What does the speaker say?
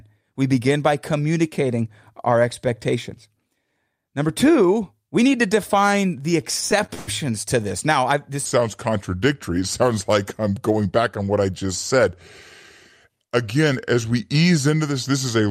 We begin by communicating our expectations. Number two, we need to define the exceptions to this. Now, I, this sounds contradictory. It sounds like I'm going back on what I just said. Again, as we ease into this, this is a learned